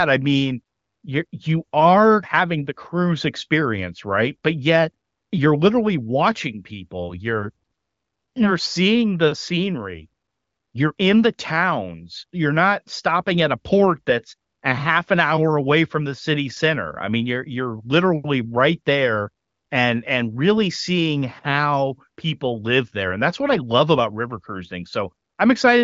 I mean you you are having the cruise experience, right? But yet you're literally watching people. You're you're seeing the scenery. You're in the towns. You're not stopping at a port that's a half an hour away from the city center. I mean, you're you're literally right there and and really seeing how people live there. And that's what I love about river cruising. So I'm excited